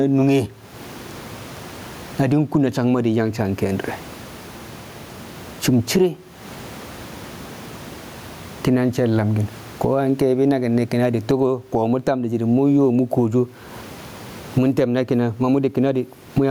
nunge a di̱ kun a sang mo̱ di̱ yang sang ke̱e̱shi̱ di̱re̱. Cum cire ki̱na she̱l lamki̱n ko̱ na ke̱e̱bi̱ naki̱n ne̱ ki̱na di̱ tu̱ko̱ mu̱ tam di̱ shi̱no̱ mu̱ ƴọo̱ mu̱ kuwosho mu̱ te̱m na ki̱na ma mu̱ ki̱na di̱ mu̱